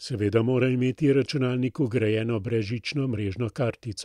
Seveda mora imeti računalnik vgrajeno brezžično mrežno kartico.